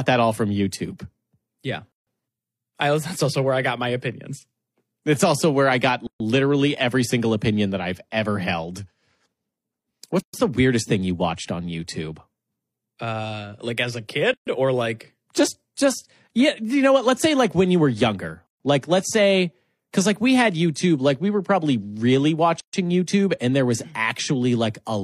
that all from YouTube. Yeah, I, that's also where I got my opinions. It's also where I got literally every single opinion that I've ever held. What's the weirdest thing you watched on YouTube? Uh, like as a kid or like just just yeah, you know what? Let's say like when you were younger. Like let's say Cause like we had YouTube, like we were probably really watching YouTube, and there was actually like a